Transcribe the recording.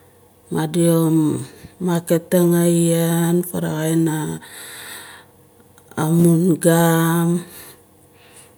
madi markating a iaan faraxai amun gum